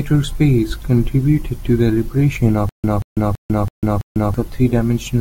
space contributed to the liberation of of three-dimensional